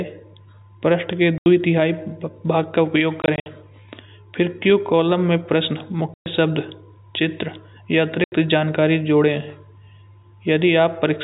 पृष्ठ के दुई तिहाई भाग का उपयोग करें। फिर क्यों कॉलम में प्रश्न मुख्य शब्द चित्र अर्थात जानकारी जोड़ें यदि आप परीक्षा